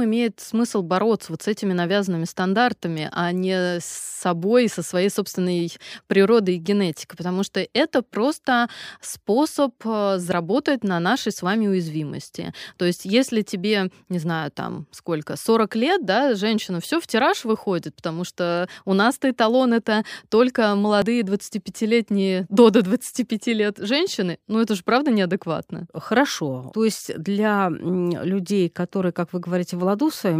имеет смысл бороться, вот с этими навязанными стандартами, а не с собой, со своей собственной природой и генетикой, потому что это просто способ э, заработать на нашей с вами уязвимости. То есть если тебе, не знаю, там сколько, 40 лет, да, женщина, все в тираж выходит, потому что у нас-то эталон это только молодые 25-летние, до до 25 лет женщины, ну это же правда неадекватно. Хорошо. То есть для людей, которые которые, как вы говорите, в ладу своим,